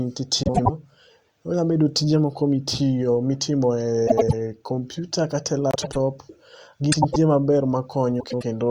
ti itimo. Onya bet tije ma itiyo ma itime e kompyta kata laptop. Gin tije ma ber ma konyo